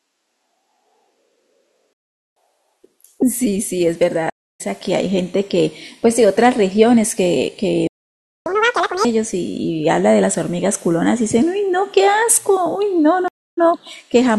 Sí, sí, es verdad, es aquí. Hay gente que, pues de otras regiones que, que uno va o que habla con ellos y, y habla de las hormigas culonas y dicen, uy, no, qué asco, uy, no, no, no, que